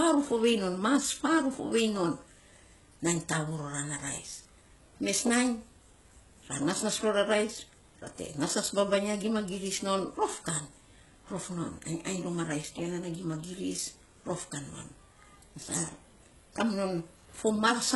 faarof ovei non mas faarof non nainy tavoo ro ran rais. Mes nainy ra nasnas rora rais ra te nasnas babainy ya, gima giris non, rof kan, rof non, ainy ainy rom a rais tiya na gima giris rof kan non. Tasa kaminon fo mar